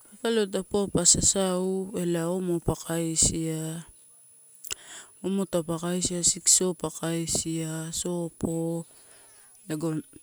Patalo taupauwa pa sasau, elae omo pa kaisia, omo paupa kaisia, sikso pa kaisia, sopo lago